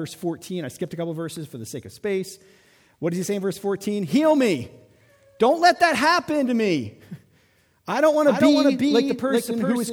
verse 14? I skipped a couple verses for the sake of space. What does he say in verse 14? Heal me. Don't let that happen to me. I don't want to be like the person who is